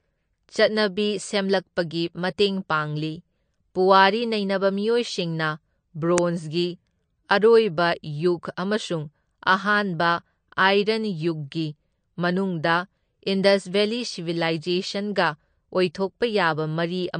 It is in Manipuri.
ꯆꯠꯅꯕꯤ ꯁꯦꯝꯂꯛꯄꯒꯤ ꯃꯇꯦꯡ ꯄꯥꯡꯂꯤ, ꯄꯨꯋꯥꯔꯤ ꯅꯩꯅꯕ ꯃꯤꯑꯣꯏꯁꯤꯡꯅ ꯕ꯭ꯔꯣꯟꯖꯒꯤ ꯑꯔꯣꯏꯕ ꯌꯨꯒ ꯑꯃꯁꯨꯡ ꯑꯍꯥꯟꯕ ꯑꯥꯏꯔꯟ ꯌꯨꯒꯒꯤ ꯃꯅꯨꯡꯗ ꯏꯟꯗꯁ ꯚꯦꯂꯤ ꯁꯤꯚꯤꯂꯥꯏꯖꯦꯁꯟꯒ ꯑꯣꯏꯊꯣꯛꯄ ꯌꯥꯕ ꯃꯔꯤ